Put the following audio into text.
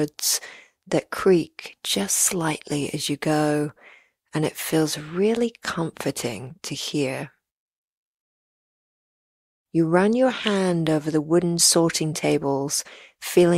that creak just slightly as you go and it feels really comforting to hear. You run your hand over the wooden sorting tables, feeling